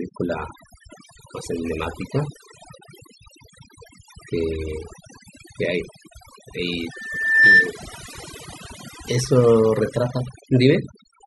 película más emblemática que, que hay. Y eh, eso retrata, dime,